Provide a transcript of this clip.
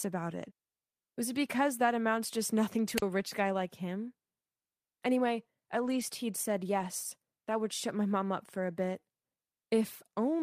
about it. Was it because that amounts just nothing to a rich guy like him? Anyway, at least he'd said yes. That would shut my mom up for a bit. If